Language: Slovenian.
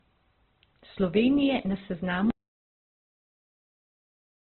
Slovenije na seznamu